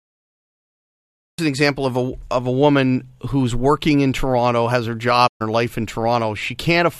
an example of a, of a woman who's working in Toronto, has her job her life in Toronto. She can't